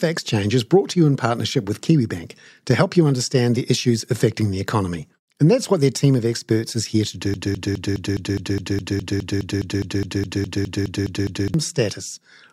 Facts Change is brought to you in partnership with KiwiBank to help you understand the issues affecting the economy. And that's what their team of experts is here to do status